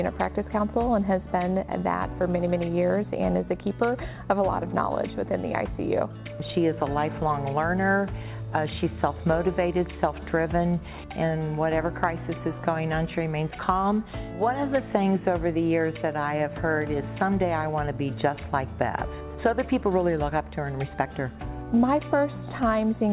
Unit Practice Council and has been that for many, many years and is the keeper of a lot of knowledge within the ICU. She is a lifelong learner, uh, she's self-motivated, self-driven, and whatever crisis is going on, she remains calm. One of the things over the years that I have heard is someday I want to be just like Bev. So other people really look up to her and respect her. My first time seeing